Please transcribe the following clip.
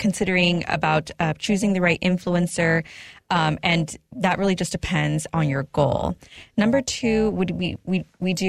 considering about uh, choosing the right influencer, um, and that really just depends on your goal. Number two would we we we do